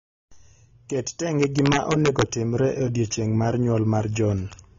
Ket tenge gima onego otimre e odiechieng' mar nyuol mar John